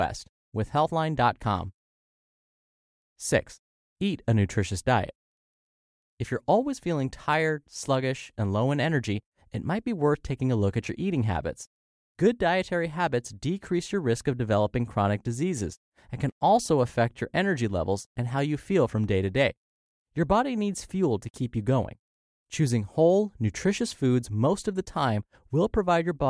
West with Healthline.com. Six, eat a nutritious diet. If you're always feeling tired, sluggish, and low in energy, it might be worth taking a look at your eating habits. Good dietary habits decrease your risk of developing chronic diseases and can also affect your energy levels and how you feel from day to day. Your body needs fuel to keep you going. Choosing whole, nutritious foods most of the time will provide your body